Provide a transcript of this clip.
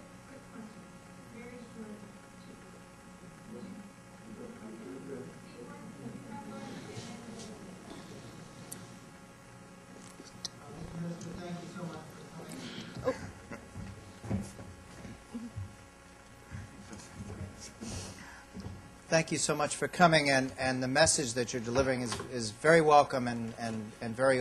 you so much for coming, and, and the message that you're delivering is, is very welcome and, and, and very